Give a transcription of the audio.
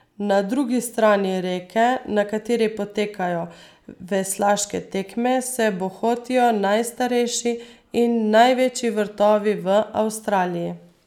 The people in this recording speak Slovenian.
Na drugi strani reke, na kateri potekajo veslaške tekme, se bohotijo najstarejši in največji vrtovi v Avstraliji.